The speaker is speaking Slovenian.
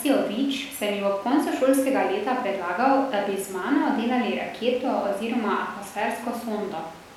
Vič, sem jim ob koncu šolskega leta predlagal, da bi z mano delali raketo oziroma atmosfersko sondo.